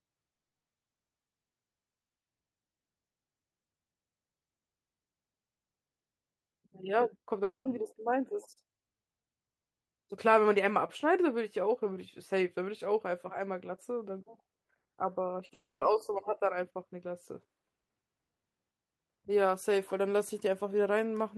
Ja, kommt an, wie das gemeint ist. So klar, wenn man die einmal abschneidet, dann würde ich die auch, dann würde ich safe, dann würde ich auch einfach einmal Glatze und dann. Aber ich gehe aus, man hat dann einfach eine Glatze. Ja, safe, weil dann lasse ich die einfach wieder reinmachen